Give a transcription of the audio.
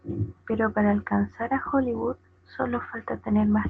Pero para alcanzar a Hollywood, solo falta tener más